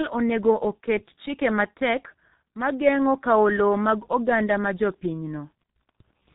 onego oket chike matek ma geng’o kawo lowo mag oganda ma jopinyno.